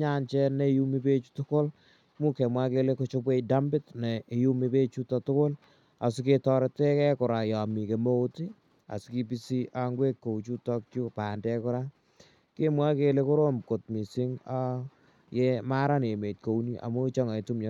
nyanjet ne iumi peechu tugul. Imuch kemwa kele kochopwech damit ne iumi pechu tugul asi ketarete gei kora ya mi kemeut asi kipisi ngwek kou chutachu, pandek kora. Kemwae kele korom kot missing' ye maran emet kou ni amu chang'aitu